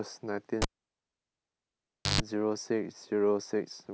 nineteen zero six zero six